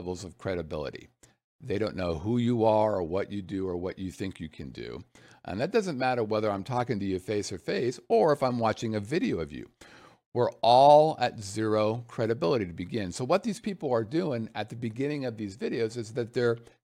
levels of credibility. They don't know who you are or what you do or what you think you can do. And that doesn't matter whether I'm talking to you face to face or if I'm watching a video of you. We're all at zero credibility to begin. So, what these people are doing at the beginning of these videos is that they're